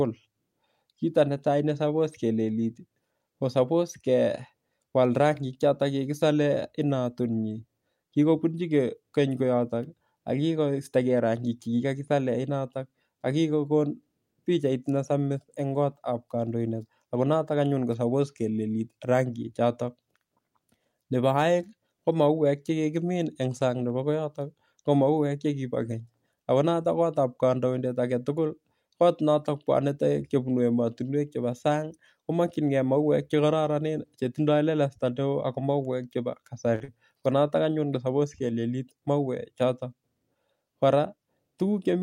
kito netai nesapos kelelit kosapos kewal rangik chotok kigisale inatuni kigopunjike keny koyotok akigoistogei rangik chekigasale inatnotok akigokon pikchait nesamis eng' kot ab kandoindet ako noton anyun nesapos kelelit rangik chotok, nepo aeng' ko mauwek chekigimin eng' sang' nepo koyotok ko mauwek chekipo keny akonotok kot ab kandoindet agetugul kot notok pwani taoek kopun ematinwek chepo sang' komakchingei mauwek chekaroronen chetindoy lelosto ak mauwek chepo kasari ko noton anyun nesapos kelelit mauwek chotok koraa tuguk